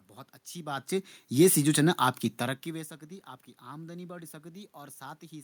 बहुत अच्छी बात च। ये सी आपकी तरक्की व्हे सकदी और आपकी आमदनी बढ़ सकदी और साथ ही